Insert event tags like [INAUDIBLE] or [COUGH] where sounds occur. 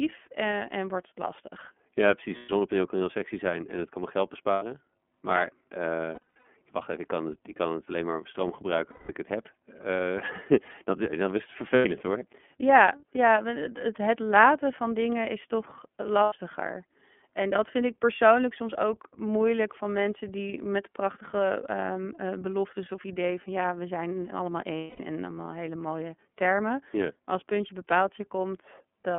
en wordt het lastig. Ja, precies. zonnepaneel kan heel sexy zijn en het kan me geld besparen. Maar wacht even, ik kan het, ik kan het alleen maar stroom gebruiken ik het heb. Eh, [LAUGHS] dat, dan is vervelend hoor. Ja, ja het, het laten van dingen is toch lastiger. En dat vind ik persoonlijk soms ook moeilijk van mensen die met prachtige um, beloftes of ideeën van ja, we zijn allemaal één en allemaal hele mooie termen. Yeah. Maar als puntje bepaaltje komt,